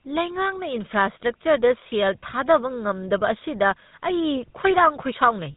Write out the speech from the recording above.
ꯂꯩꯉꯥꯛꯅ ꯏꯟꯐ꯭ꯔꯥꯁꯇ꯭ꯔ꯭ꯛꯆꯔꯗ ꯁꯦꯜ ꯊꯥꯗꯕ ꯉꯝꯗꯕ ꯑꯁꯤꯗ ꯑꯩ ꯈꯣꯏꯔꯥꯡ ꯈꯣꯏꯁꯥꯎꯅꯩ꯫